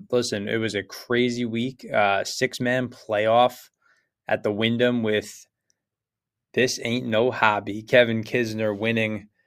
listen, it was a crazy week. Uh, Six man playoff at the Wyndham with This Ain't No Hobby. Kevin Kisner winning